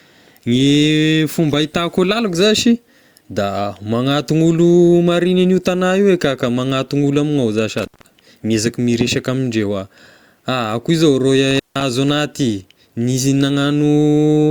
ny fomba ahitako e lalako zashy da mananton'olo marigny an'io tagnà io eka iaho ka, mananton'olo amignao za sha meizaka miresaka amin-dreo ah, koa izao rô eh nahazo anahy ty nisy- nagnano